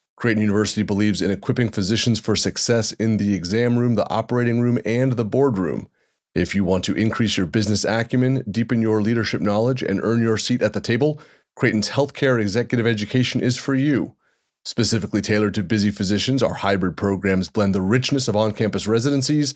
Creighton University believes in equipping physicians for success in the exam room, the operating room, and the boardroom. If you want to increase your business acumen, deepen your leadership knowledge, and earn your seat at the table, Creighton's healthcare executive education is for you. Specifically tailored to busy physicians, our hybrid programs blend the richness of on campus residencies